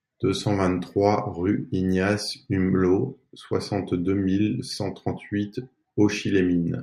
deux cent vingt-trois rue Ignace Humblot, soixante-deux mille cent trente-huit Auchy-les-Mines